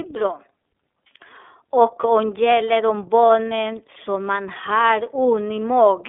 bra. Och om gäller om barnen som man har ont i magen.